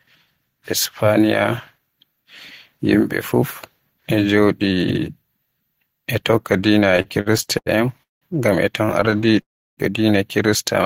E Spaniya yimɓe fuf e tokka dina Kirista ngam e ton Ardiɗo dina Kirista